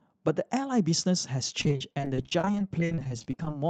but the airline business has changed and the giant plane has become more